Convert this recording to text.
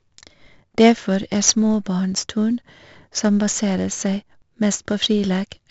Derfor er småbarnsturn - som baserer seg mest på fri lek -